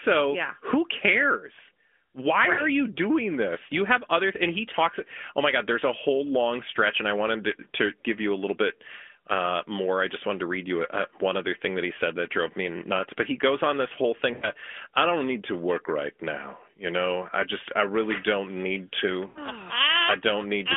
Also, yeah. who cares? Why right. are you doing this? You have other, th- and he talks. Oh my God, there's a whole long stretch, and I wanted to, to give you a little bit uh, more. I just wanted to read you uh, one other thing that he said that drove me nuts. But he goes on this whole thing about, I don't need to work right now. You know, I just, I really don't need to. Ah. I don't need to